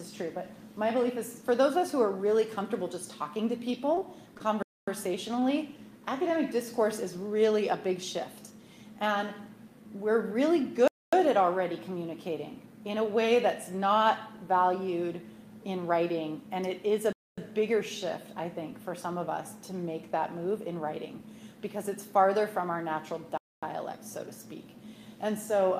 is true, but my belief is for those of us who are really comfortable just talking to people conversationally, academic discourse is really a big shift. And we're really good at already communicating in a way that's not valued in writing. And it is a bigger shift, I think, for some of us to make that move in writing because it's farther from our natural dialect, so to speak. And so,